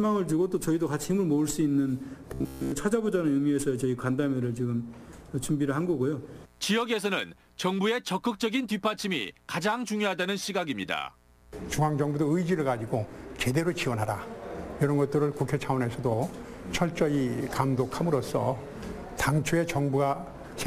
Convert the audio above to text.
희망을 주고 또 저희도 같이 힘을 모을 수 있는 공통의들을 찾아보자는 의미에서 저희 간담회를 지금 준비를 한 거고요. 지역에서는 정부의 적극적인 뒷받침이 가장 중요하다는 시각입니다. 중앙정부도 의지를 가지고 제대로 지원하라. 이런 것들을 국회 차원에서도 철저히 감독함으로써 당초에 정부가